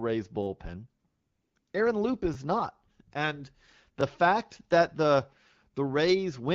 Rays bullpen. Aaron Loup is not, and the fact that the the Rays went